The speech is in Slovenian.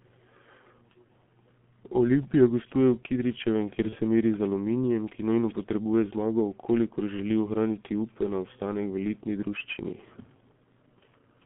Olimpija gostuje v Kidričevem, kjer se meri z Aluminijem, ki nujno potrebuje zmago, v kolikor želi ohraniti upe na obstanek v elitni druščini.